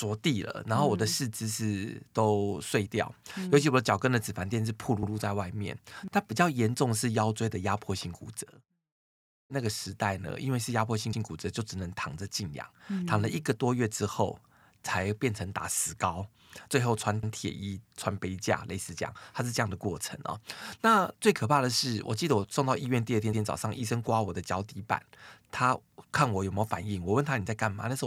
着地了，然后我的四肢是都碎掉，尤其我的脚跟的脂肪垫是暴露在外面，它比较严重是腰椎的压迫性骨折。那个时代呢，因为是压迫性骨折，就只能躺着静养，躺了一个多月之后才变成打石膏。最后穿铁衣、穿背架，类似这样，它是这样的过程哦。那最可怕的是，我记得我送到医院第二天早上，医生刮我的脚底板，他看我有没有反应。我问他你在干嘛？那时候